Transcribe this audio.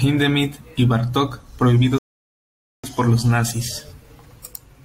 Hindemith y Bartók prohibidos por los nazis.